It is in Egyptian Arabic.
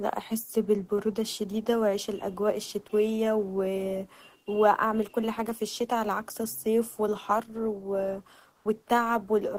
لا احس بالبروده الشديده و اعيش الأجواء الشتويه واعمل كل حاجه في الشتاء علي عكس الصيف و الحر و التعب و الارهاق